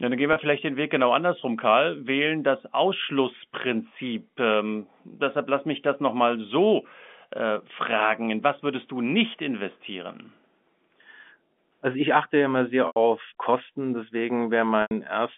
Ja, dann gehen wir vielleicht den Weg genau andersrum, Karl. Wählen das Ausschlussprinzip. Ähm, deshalb lass mich das nochmal so äh, fragen. In was würdest du nicht investieren? Also ich achte ja immer sehr auf Kosten, deswegen wäre mein